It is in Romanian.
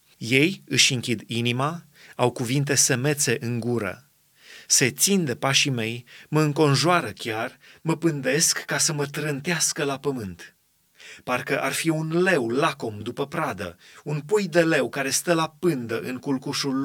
ei își închid inima, au cuvinte semețe în gură. Se țin de pașii mei, mă înconjoară chiar, mă pândesc ca să mă trântească la pământ. Parcă ar fi un leu lacom după pradă, un pui de leu care stă la pândă în culcușul